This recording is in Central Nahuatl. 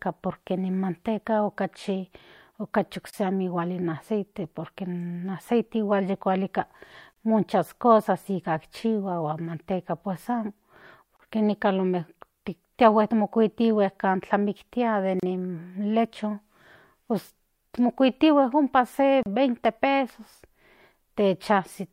por que in mante okachi okse amo igual in aceite por que in aceite yikualuka muchas cosas kuak chihua huan in manteca pues amopor que nikan alomejor tiahue tikuitihue kan tlamiktia in lechon pues mokuitihue ompa se 20 pesos techazi